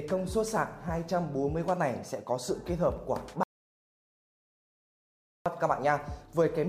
công suất sạc 240W này sẽ có sự kết hợp của ba các bạn nha với cái